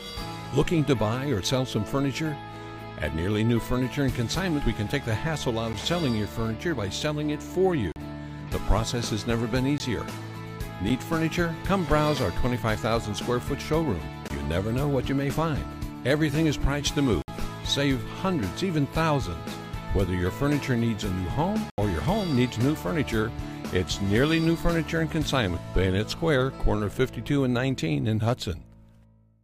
Looking to buy or sell some furniture? At Nearly New Furniture and Consignment, we can take the hassle out of selling your furniture by selling it for you. The process has never been easier. Need furniture? Come browse our 25,000 square foot showroom. You never know what you may find. Everything is priced to move. Save hundreds, even thousands. Whether your furniture needs a new home or your home needs new furniture, it's nearly new furniture and consignment, Bayonet Square, corner 52 and 19 in Hudson.